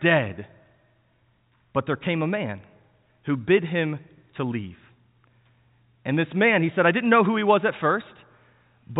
dead. But there came a man who bid him to leave. And this man, he said, I didn't know who he was at first,